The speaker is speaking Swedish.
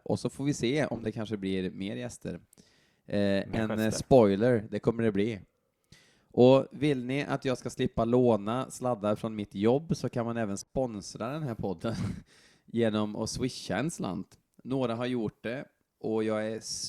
Och så får vi se om det kanske blir mer gäster. Eh, en eh, gester. spoiler, det kommer det bli. Och vill ni att jag ska slippa låna sladdar från mitt jobb så kan man även sponsra den här podden genom att swisha en slant. Några har gjort det och jag är